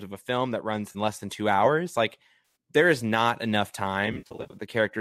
of a film that runs in less than two hours, like there is not enough time to live with the characters